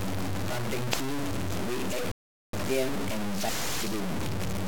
Tan Teng Kee Lee Ek Tieng and Abidin